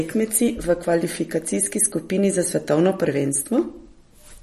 tekmeci v kvalifikacijski skupini za svetovno prvenstvo?